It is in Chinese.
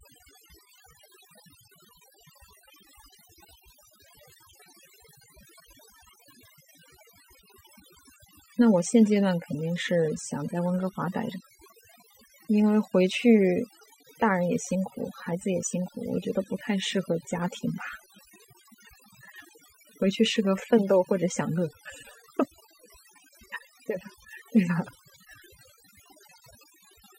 那我现阶段肯定是想在温哥华待着，因为回去大人也辛苦，孩子也辛苦，我觉得不太适合家庭吧，回去适合奋斗或者享乐，对吧？对吧？